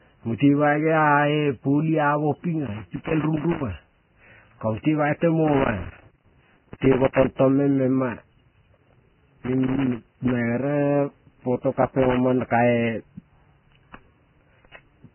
mute bai geae poli amo ping-a pikel rung range, ko mute bai temo-ma-a mute go tongtong meng mem-ma-a ping mae potokapeng omang kae